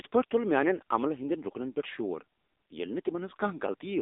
کتھ پٲٹھۍ تل میٛانٮ۪ن عملہ ہٕنٛدٮ۪ن رکنن پٮ۪ٹھ شور ییٚلہ نہٕ تمن ہٕنٛز کانٛہہ غلطی